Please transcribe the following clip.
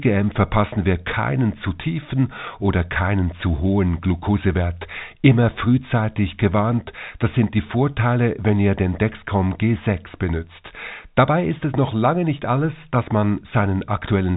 CGM verpassen wir keinen zu tiefen oder keinen zu hohen Glukosewert. Immer frühzeitig gewarnt, das sind die Vorteile, wenn ihr den Dexcom G6 benutzt. Dabei ist es noch lange nicht alles, dass man seinen aktuellen